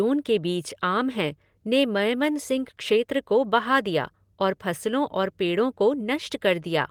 जून के बीच आम हैं, ने मयमनसिंह क्षेत्र को बहा दिया और फसलों और पेड़ों को नष्ट कर दिया।